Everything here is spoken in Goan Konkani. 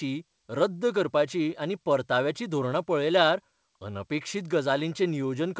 रद्द करपाची आनी परताव्याची धोरणां पळयल्यार अनपेक्षीत गजालींचें नियोजन